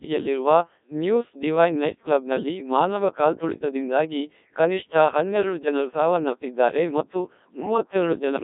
ಸಿಟಿಯಲ್ಲಿರುವ News Divine ನೈಟ್ಕ್ಲಬ್ನಲ್ಲಿ ಮಾನವ ಕಾಲ್ತುಳಿತದಿಂದಾಗಿ ಕನಿಷ್ಠ ಹನ್ನೆರೆಡು ಜನರು ಸಾವನ್ನಪ್ಪಿದ್ದಾರೆ ಮತ್ತು ಮೂವತ್ತೆರೆಡು ಜನರು